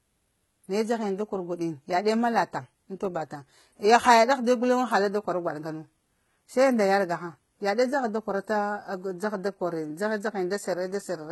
naye dzagha yiŋ da kor gwaɗini, yaɗe mala taɗ ŋ toba tan aya ha yaɗagh de guleŋ mo hala da kwara t'gwaɗ ŋganu se nda yaŋ gahaŋ yaɗe dzaha da kwarata, dzaghe dzhe da sir yiŋ da sir ya